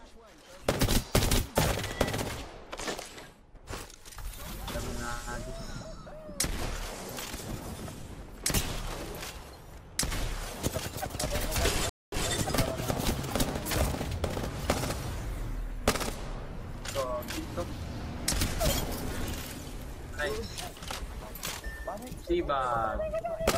Thank you. Sibag.